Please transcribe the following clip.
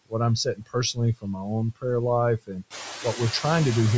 what I'm setting personally for my own prayer life and what we're trying to do here